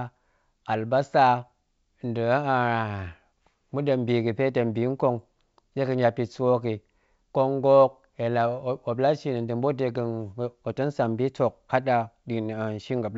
albasa, nda̱ ma̱ɗem bi ga̱pe ta̱ bi nƙong, ɗega̱ niap yit sa̱ hok yi, nkong ga̱ hok, muop la shin hen ta ɓoot dega̱n, muop muop tong sa̱m bitok, haɗa nɗa̱a̱n shing, muop